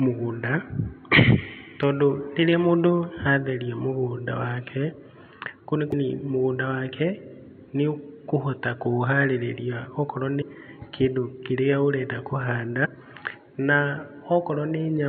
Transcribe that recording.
mũgũnda, tondũ rĩrĩa mũndũ atheria mũgũnda wake kũu nĩ kuonania mũgũnda wake nĩũkũhota kũũharĩrĩria okorwo kĩndũ kĩrĩa ũrenda kũhanda. Na okorwo nĩ